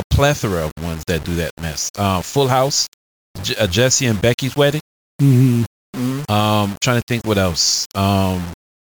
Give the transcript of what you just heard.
plethora of ones that do that mess. Uh, Full House, J- uh, Jesse and Becky's wedding. Mm-hmm. Mm-hmm. Um, trying to think what else. Um,